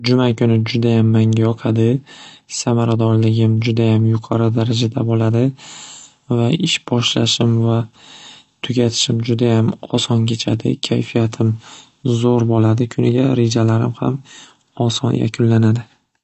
Juma kuni judayam manga yoqadi samaradorligim judayam yuqori darajada bo'ladi va ish boshlashim va tugatishim judayam oson kechadi kayfiyatim zo'r bo'ladi kuniga rejalarim ham oson yakunlanadi.